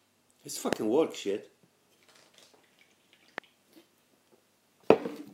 it's fucking work shit.